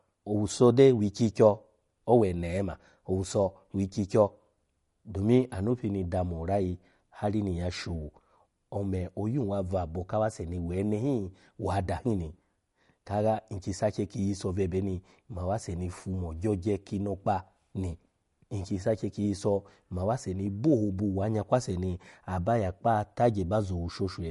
owusa de wi ikyi ikyo, owene ma, owuso wi ikyi kyo, domin anu pini damo orayi hari ni nyya showu ome oyun wa bwa abo ka awase ni we ene hin, wa ada hin ni kaga nki sake ki iso bwe ebeni gba awase ni ki fumo ogyoge ki inokpa ni, nki sake ma awase ni bo ohobu anya kwase ni aba ya akpaha tagye ba zo owushoshu